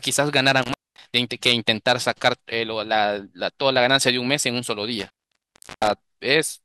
quizás ganaran de int- que intentar sacar eh, lo- la, la- toda la ganancia de un mes en un solo día. es,